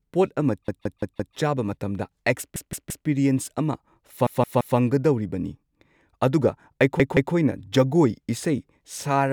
ꯄꯣꯠ ꯑꯃ ꯆꯥꯕ ꯃꯇꯝꯗ ꯑꯦꯛꯁꯄꯤꯔꯤꯌꯦꯟꯁ ꯑꯃ ꯐꯪꯒꯗꯧꯔꯤꯕꯅꯤ꯫ ꯑꯗꯨꯒ ꯑꯩꯈꯣꯏꯅ ꯖꯒꯣꯢ ꯏꯁꯩꯒꯤ ꯁꯥꯔꯕ